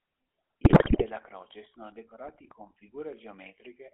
I lati della croce sono decorati con figure geometriche